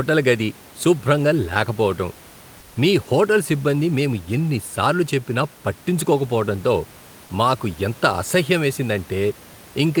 hotel గది శుభ్రంగా లేకపోవడం, మీ హోటల్ సిబ్బంది మేము ఎన్ని సార్లు చెప్పినా పట్టించుకోక పోవటంతో మాకు ఎంత అసహ్యమేసిందంటే ఇంక